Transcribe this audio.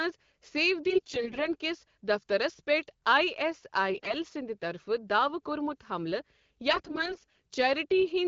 منٛز Save the Children کِس دفترَس پٮ۪ٹھ آٮٔی ایس آٮٔی ایل سٕنٛدِ طرفہٕ داوٕ کوٚرمُت حملہٕ، یَتھ منٛز چیریٹی ہِنٛدۍ